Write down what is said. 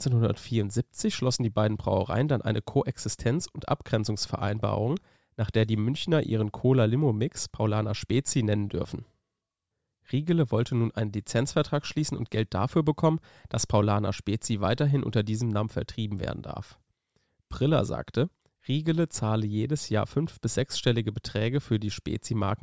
1974 schlossen die beiden Brauereien dann eine Koexistenz und Abgrenzungsvereinbarung, nach der die Münchner ihren Cola-Limo-Mix Paulana Spezi nennen dürfen. Riegele wollte nun einen Lizenzvertrag schließen und Geld dafür bekommen, dass Paulana Spezi weiterhin unter diesem Namen vertrieben werden darf. Priller sagte, Riegele zahle jedes Jahr fünf- bis sechsstellige Beträge für die Spezi-Markenrechte.